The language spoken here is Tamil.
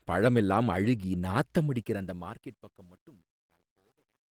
பழமெல்லாம் அழுகி நாத்தம் அடிக்கிற அந்த மார்க்கெட் பக்கம் மட்டும் நான் போகவே